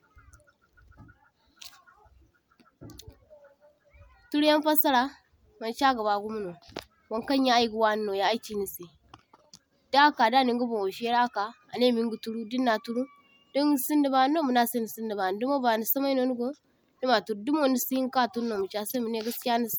Turyaŋ fassara manchi aga bagumo no wankaŋ yaŋ aiga wani no ya ai chi nise, da ka da ninga bonwo feri aka ane minga turu din na turu din sinda bani no mana se nisin da bani, da mo bani samai no nigo ni ma turu, dinmo ni si hinka turu ma chi ase mane gaskiya nisi